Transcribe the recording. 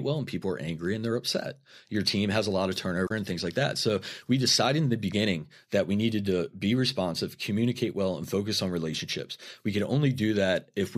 well, and people are angry and they're upset. Your team has a lot of turnover and things like that. So we decided in the beginning that we needed to be responsive, communicate well, and focus on relationships. We could only do that if